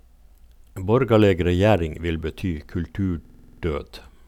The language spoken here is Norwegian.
Borgarleg regjering vil bety kulturdød.